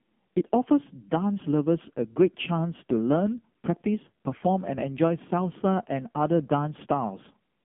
it offers dance lovers a great chance to learn practice perform and enjoy Salsa and other dance styles